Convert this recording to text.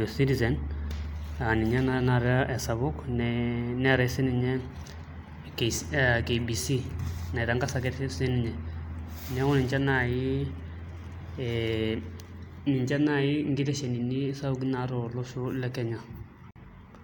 Citizen aa ninye naa tanakata esapuk ee neetai sininye KBC naitangasa ake sininye neeku ninche naai ee ninche naai nkiteshonini sapukin tolosho le Kenya.